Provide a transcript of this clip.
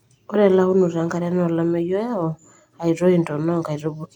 ore eleunoto enkare naa olameyu oyau aiyoi intona enkaitubului pookin